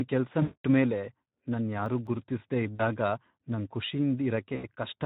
ಕೆಲಸನ್ ಮೇಲೆ ನನ್ ಯಾರೂ ಗುರ್ತಿಸ್ದೆ ಇದ್ದಾಗ ನಂಗ್ ಖುಷಿಯಿಂದ್ ಇರಕೆ ಕಷ್ಟ